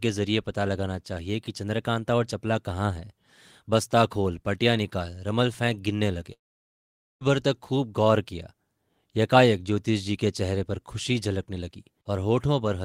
के जरिए पता लगाना चाहिए कि चंद्रकांता और चपला कहाँ है बस्ता खोल पटिया निकाल रमल फेंक गिनने लगे भर तक खूब गौर किया यकायक ज्योतिष जी के चेहरे पर खुशी झलकने लगी और होठों पर